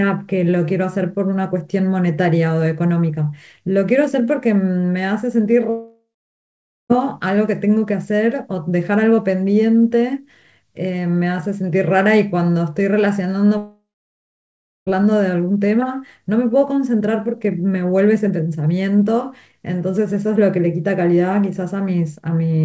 sea que lo quiero hacer por una cuestión monetaria o económica, lo quiero hacer porque me hace sentir haciendo algo que tengo que hacer o dejar algo pendiente. eh, me hace sentir rara y cuando estoy relacionándome charlando de algún tema, no me puedo concentrar porque me vuelve ese pensamiento. Entonces eso es lo que le quita calidad quizás a mis, a mis